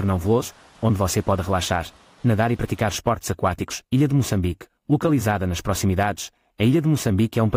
Fernão Veloso, onde você pode relaxar, nadar e praticar esportes aquáticos. Ilha de Moçambique, localizada nas proximidades, a Ilha de Moçambique é um